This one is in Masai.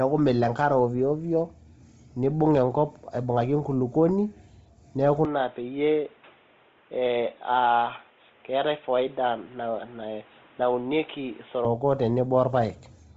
Niaku melo enkare ovyo ovyo nibung enkop aibung`aki enkulukuoni. Niaku ina peyie aa keetae faida naunieki soroko tenebo o irpaek.